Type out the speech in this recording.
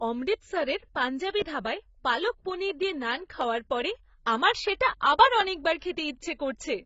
অমৃতসরের পাঞ্জাবি ধাবায় পালক পনির দিয়ে নান খাওয়ার পরে আমার সেটা আবার অনেকবার খেতে ইচ্ছে করছে!